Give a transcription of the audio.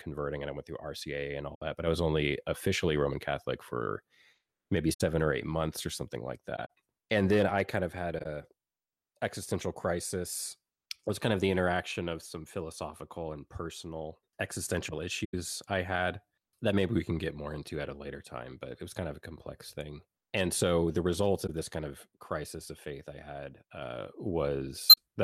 converting, and I went through RCIA and all that. But I was only officially Roman Catholic for maybe seven or eight months or something like that. And then I kind of had a existential crisis. It was kind of the interaction of some philosophical and personal existential issues I had that maybe we can get more into at a later time. But it was kind of a complex thing and so the result of this kind of crisis of faith I had uh, was that